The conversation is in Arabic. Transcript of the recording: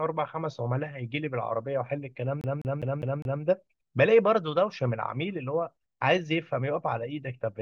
اربع خمس عملاء هيجي لي بالعربيه واحل الكلام ده بلاقي برضه دوشه من العميل اللي هو عايز يفهم يقف على ايدك طب